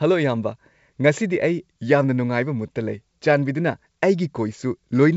Hello ꯏꯌꯥꯝꯕ꯫ ꯉꯁꯤꯗꯤ ꯑꯩ ꯌꯥꯝꯅ ꯅꯨꯡꯉꯥꯢꯕ ꯃꯨꯗꯇ ꯂꯩ꯫ ꯆꯥꯟꯕꯤꯗꯨꯅ ꯑꯩꯒꯤ ꯀꯣꯏꯁꯨ ꯂꯣꯏꯅꯃꯛ